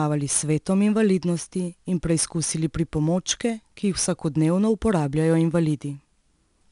s svetom invalidnosti in preizkusili pripomočke, ki jih vsakodnevno uporabljajo invalidi.